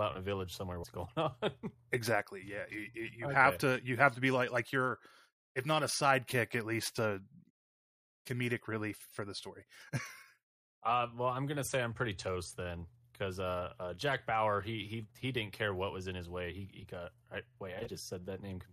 out in a village somewhere going on. exactly. Yeah, you, you okay. have to you have to be like like you're, if not a sidekick, at least a comedic relief for the story. uh, well, I'm gonna say I'm pretty toast then, because uh, uh, Jack Bauer he he he didn't care what was in his way. He he got right. Wait, I just said that name